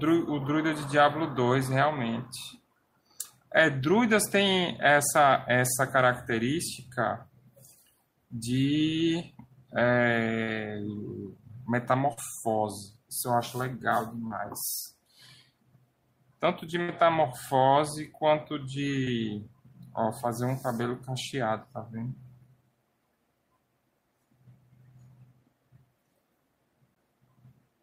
dru, o druida de Diablo 2, realmente. É, druidas têm essa, essa característica de é, metamorfose. Isso eu acho legal demais. Tanto de metamorfose quanto de ó, fazer um cabelo cacheado, tá vendo?